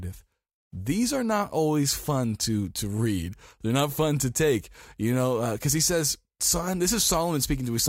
These are not always fun to to read. They're not fun to take, you know, because uh, he says, "Son, this is Solomon speaking to his